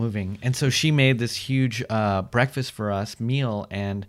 moving. And so she made this huge uh, breakfast for us meal, and